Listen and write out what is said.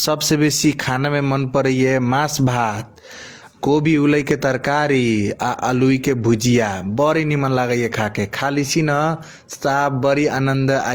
सब से बेसी खाना मे मनपरैया मसभात कोवि उलाई के तरकारी आ उलाई के भुजिया बारी निमान लागैया खायाक खा लिक्षी न बारी आनदा